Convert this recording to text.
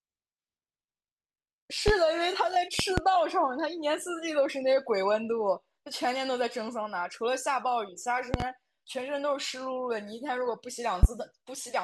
是的，因为它在赤道上，它一年四季都是那个鬼温度，它全年都在蒸桑拿，除了下暴雨，其他时间全身都是湿漉漉的。你一天如果不洗两次的，不洗两